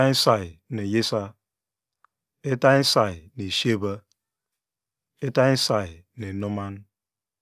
isai nu iyisa itany isai nu isheva itany isai nu inuman